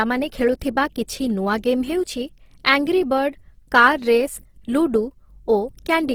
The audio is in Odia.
ପିଲାମାନେ ଖେଳୁଥିବା କିଛି ନୂଆ ଗେମ୍ ହେଉଛି, 'angry bird', 'car race', 'ludo' ଓ 'କ୍ୟାଣ୍ଡି